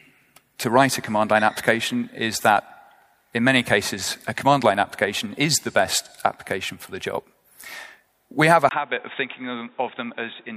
to write a command line application is that in many cases, a command line application is the best application for the job we have a habit of thinking of them as